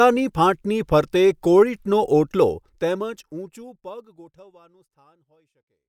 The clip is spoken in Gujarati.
ખાડાની ફાંટની ફરતે કૉળીટનો ઓટલો તેમજ ઊંચું પગ ગોઠવવાનું સ્થાન હોઈ શકે.